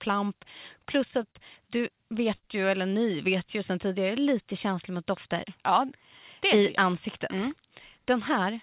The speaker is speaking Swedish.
plump. Plus att du vet ju, eller ni vet ju sen tidigare, lite känslig mot dofter. Ja, det är I det. ansiktet. Mm. Den här